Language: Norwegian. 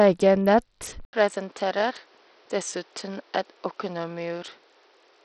VG Nett presenterer dessuten et Økonomiur.